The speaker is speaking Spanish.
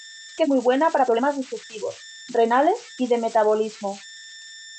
que es muy buena para problemas digestivos, renales y de metabolismo.